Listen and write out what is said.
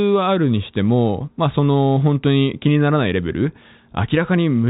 はあるにしても、まあその本当に気にならないレベル、明らかにむ